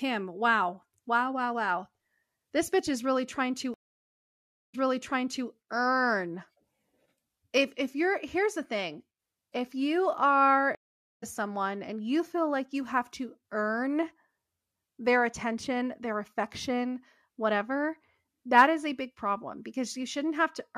Kim, wow, wow, wow, wow. This bitch is really trying to earn. If if you're here's the thing, if you are someone and you feel like you have to earn their attention, their affection, whatever, that is a big problem because you shouldn't have to